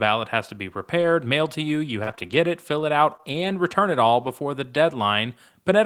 ballot has to be prepared, mailed to you, you have to get it, fill it out, and return it all before the deadline Panetta